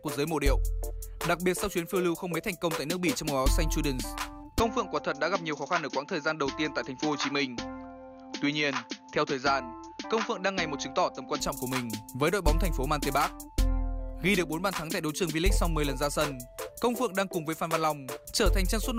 của giới mộ điệu. Đặc biệt sau chuyến phiêu lưu không mấy thành công tại nước Bỉ trong màu áo xanh Children's, Công Phượng quả thật đã gặp nhiều khó khăn ở quãng thời gian đầu tiên tại Thành phố Hồ Chí Minh. Tuy nhiên, theo thời gian, Công Phượng đang ngày một chứng tỏ tầm quan trọng của mình với đội bóng thành phố Mang Tây Bắc. Ghi được 4 bàn thắng tại đấu trường V-League sau 10 lần ra sân, Công Phượng đang cùng với Phan Văn Long trở thành trang suất